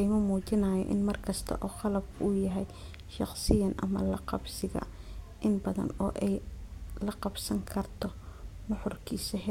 muujinaya in mar kasta oo qalabku uu yahay 'shaqsiyan' ama 'laqabsiga', in badan oo ay la qabsan karto nuxurkiisa